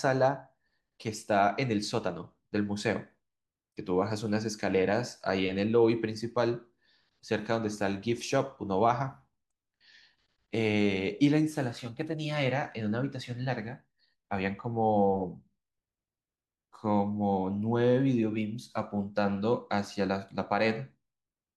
sala que está en el sótano del museo, que tú bajas unas escaleras ahí en el lobby principal, cerca donde está el gift shop, uno baja. Eh, y la instalación que tenía era en una habitación larga, habían como, como nueve videobeams apuntando hacia la, la pared.